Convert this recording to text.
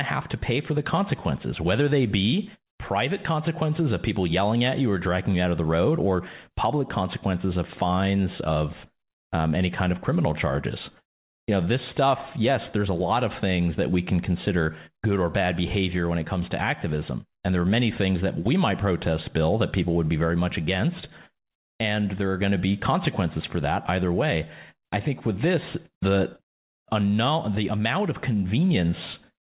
have to pay for the consequences, whether they be private consequences of people yelling at you or dragging you out of the road, or public consequences of fines, of um, any kind of criminal charges. You know, this stuff, yes, there's a lot of things that we can consider good or bad behavior when it comes to activism. And there are many things that we might protest, Bill, that people would be very much against. And there are going to be consequences for that either way. I think with this, the, unknown, the amount of convenience